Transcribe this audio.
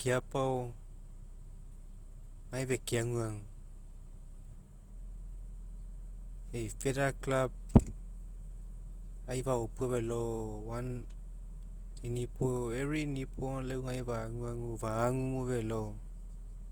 apao gae fekeaguagu. Ei further club ai faopua felao one every unupo aga lau gae faguagu fagu nio felao,